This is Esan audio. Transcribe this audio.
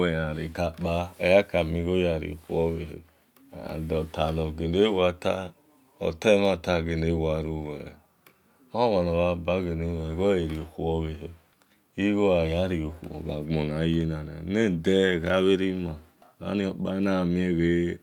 mel ghareka kpa eyu ze mugho ya rio khuo obhele and ota nogele wa tul otemhanta ogele ruwele elomanoba gele mheghi eyole rio khuo bhehe igho aya riokhuo na gbona na yena nia nede egha bhe rume eghi ni kpa ana mie